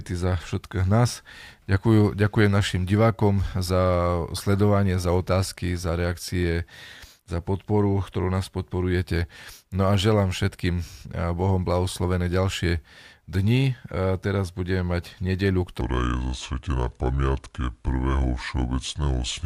za všetkých nás. Ďakujem, ďakujem našim divákom za sledovanie, za otázky, za reakcie, za podporu, ktorú nás podporujete. No a želám všetkým Bohom blahoslovené ďalšie dni. Teraz budeme mať nedeľu, ktorá je zasvetená pamiatke prvého všeobecného